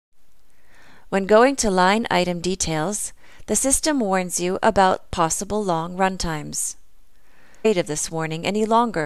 When going to line item details, the system warns you about possible long runtimes. afraid of this warning any longer